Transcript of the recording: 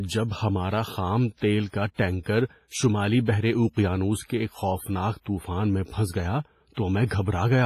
جب ہمارا خام تیل کا ٹینکر شمالی بحر اوقیانوس کے ایک خوفناک طوفان میں پھنس گیا تو میں گھبرا گیا۔